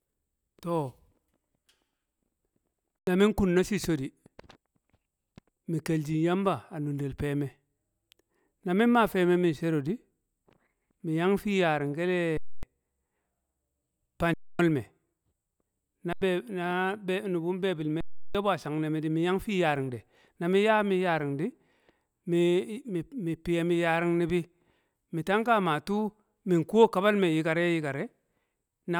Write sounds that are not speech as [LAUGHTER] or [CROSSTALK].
to, na mi̱n ku̱n na ci̱cco̱ di̱ mi̱ ke̱l shi̱n yamba tu̱ nu̱nde̱l fe̱me̱ na min ma fe̱me̱ mi̱n she̱ro̱ di̱ mi̱ yang ti̱ yari̱ng ke̱le̱ [NOISE] fang she̱nko̱ me̱, ni̱ be̱ na be̱ nu̱ bu̱ nbi̱ bi̱l me, bi̱yo̱ bu̱ shan ne̱ me̱ di, mi̱ you fi yaring de̱, na mi̱n mi̱n yarin di, mi̱ fi̱ye̱ mi̱ yari̱ng ni̱bi̱ mi̱ to̱ ka ma tu̱ mi̱ nku̱wo̱ kabal me̱ yi̱kar ye̱ karre.